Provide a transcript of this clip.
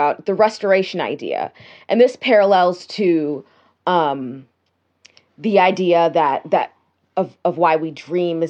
about the restoration idea, and this parallels to um, the idea that that of of why we dream is